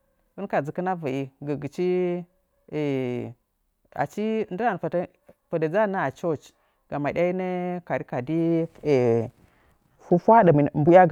hɨn ka dzɨkɨn a və'i, gəgɨchi, achi ndɨɗangən fətə hɨn ka dzɨkɨn a church, ga maɗyainə karkadi fwafwaaɗə mbuyaganə